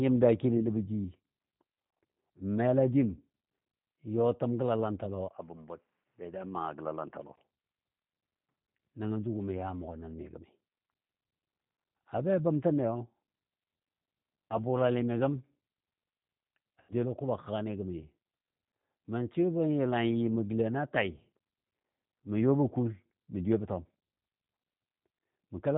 yɨm dakini nəbo ji n mela jim yɔtəm gəlalantalɔ a bʊm bud be ja maa gəlalantalɔ nəngɔ jʊgɔ mə ya mʊgɔ nəl mi gəmi. A be bətənleyo bʊlalɨ mi gəm a joulo kʊb a kəgani gəmi, mə swɨbɔ yəlan yɨ mə gəlon na tai mə yɔbɔ kuul mə jwiyebɔ twam. Mə kela